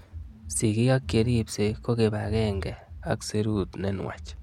Sig'ik ak che ripsei ko kipag'eng'e ak serut ne nuach